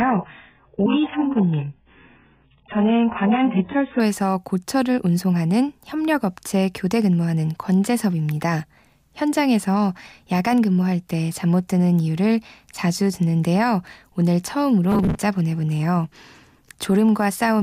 5239님. 저는 광양 제철소에서 고철을 운송하는 협력업체 교대 근무하는 권재섭입니다. 현장에서 야간 근무할 때 잠못 드는 이유를 자주 듣는데요. 오늘 처음으로 문자 보내보네요. 졸음과 싸우며